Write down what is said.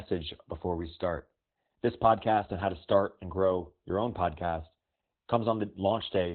message before we start. This podcast on how to start and grow your own podcast comes on the launch day